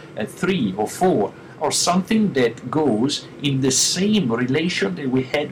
3 or 4 or something that goes in the same relation that we had